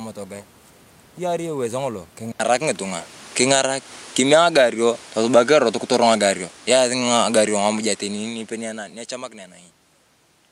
ng’amotoyae. Kiyakar iyong ewezo ng’olo kingarak ng’itung’a king’arak, kimee ng’agario, tosubak erot kitoro ng’agario, yasi ng’agario ng’amujaa nipe nyechamitae enang’i.